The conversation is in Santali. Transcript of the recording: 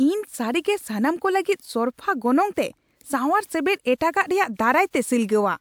ᱤᱧ ᱥᱟᱹᱨᱤᱜᱮ ᱥᱟᱱᱟᱢ ᱠᱚ ᱞᱟᱹᱜᱤᱫ ᱥᱚᱨᱯᱷᱟ ᱜᱚᱱᱚᱝ ᱛᱮ ᱥᱟᱶᱟᱨ ᱥᱮᱵᱮᱫ ᱮᱴᱟᱜᱟᱜ ᱨᱮᱭᱟᱜ ᱫᱟᱨᱟᱭ ᱛᱮ ᱥᱤᱞᱜᱟᱹᱣᱟ ᱾